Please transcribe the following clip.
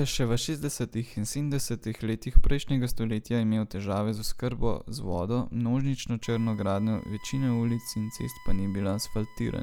še v šestdesetih in sedemdesetih letih prejšnjega stoletja imel težave z oskrbo z vodo, množično črno gradnjo, večina ulic in cest pa ni bila asfaltiranih.